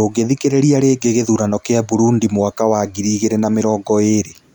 Ndũngĩthikĩrĩria rĩngĩ gĩthurano kĩa Burundi mwaka wa ngiri igĩrĩ na mĩrongo ĩrĩ.